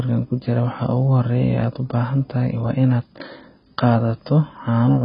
ku jira, waxa ugu horreeya ee aad u baahan tahay waa inaad qaadato caano